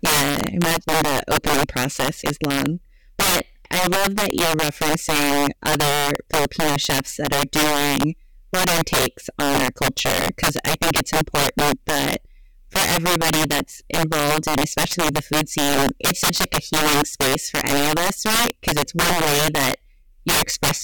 Yeah, imagine the opening process is long. But I love that you're referencing other Filipino chefs that are doing modern takes on our culture because I think it's important that for everybody that's involved in especially the food scene, it's such like a healing space for any of us, right? Because it's one way that you're expressing